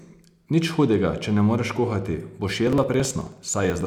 "Nič hudega, če ne moreš kuhati, boš jedla presno, saj je